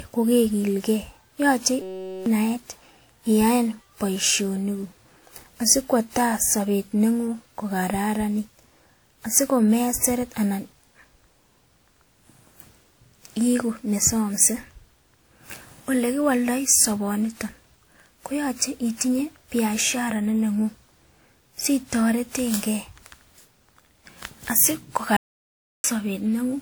kokegilgee yoche naet iyaen boishonik kuk asikwo tai sobet neng'ung' ko kararanit asikomeseret anan iiku nesomse, olekiwoldoi soboniton koyoche itinye biashara neneng'ung' sitoretengee, asikokaranit sobet neng'ung'